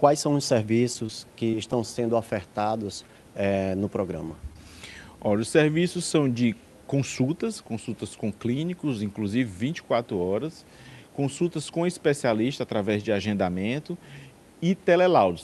quais são os serviços que estão sendo ofertados é, no programa? Olha, os serviços são de consultas, consultas com clínicos, inclusive 24 horas, consultas com especialista através de agendamento e telelaudos.